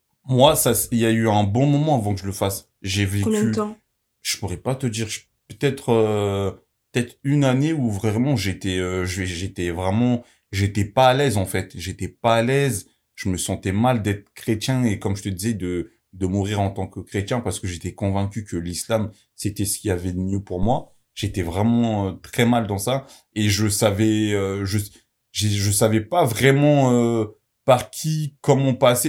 moi, ça il y a eu un bon moment avant que je le fasse. J'ai vécu. Combien de temps Je pourrais pas te dire, peut-être. Euh, peut-être une année où vraiment j'étais euh, j'étais vraiment j'étais pas à l'aise en fait j'étais pas à l'aise je me sentais mal d'être chrétien et comme je te disais de de mourir en tant que chrétien parce que j'étais convaincu que l'islam c'était ce qu'il y avait de mieux pour moi j'étais vraiment euh, très mal dans ça et je savais euh, je, je, savais pas vraiment par qui comment passer